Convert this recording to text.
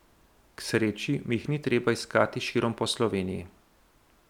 K sreči mi jih ni treba iskati širom po Sloveniji.